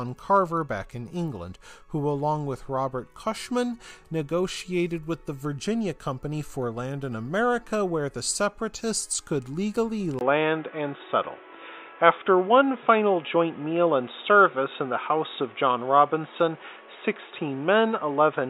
Carver back in England, who, along with Robert Cushman, negotiated with the Virginia Company for land in America where the separatists could legally land and settle. After one final joint meal and service in the house of John Robinson, 16 men, 11